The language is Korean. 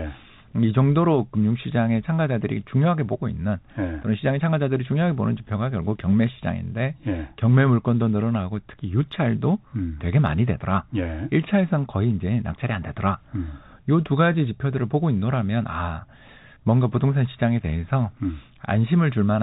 이 정도로 금융시장의 참가자들이 중요하게 보고 있는 예. 또는 시장의 참가자들이 중요하게 보는 지표가 결국 경매 시장인데 예. 경매 물건도 늘어나고 특히 유찰도 음. 되게 많이 되더라. 예. 1차에선 거의 이제 낙찰이 안 되더라. 음. 요두 가지 지표들을 보고 있노라면 아 뭔가 부동산 시장에 대해서 음. 안심을 줄 만한